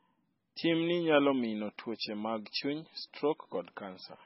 Tim ni nyalo mino twoche mag chuny, strok kod cancer